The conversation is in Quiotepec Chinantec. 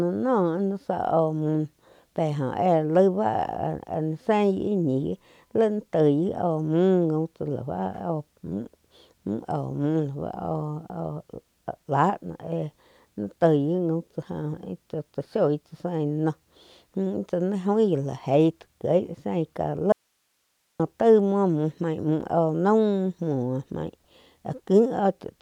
la noh áh ni záh óh múh noh pé oh éh laig báh áh-áh sein gi íh ñih láig ni toi gi óh mu gaum tsá lá bá áh óh múh lá bá oh-óh áh láh éh ni toih gi gaum tsá joh tsá-tsá shoi zein noh íh tsá naí joí gi la jeí tsá kieg sein la taig muo mu maig mu óh naum muo maig kih óh chá